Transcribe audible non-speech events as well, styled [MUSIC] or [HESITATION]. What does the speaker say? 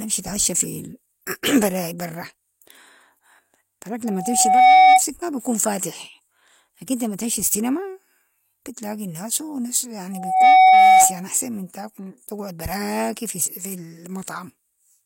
امشي اتعشى في ال [NOISE] براي برا، براك لما تمشي برا نفسك ما بكون فاتح، لكن انت لما تمشي الشنما بتلاقي الناس و نفسو يعني بتكون كويس، يعني أحسن من تاكل و تقعد براكي في [HESITATION] المطعم.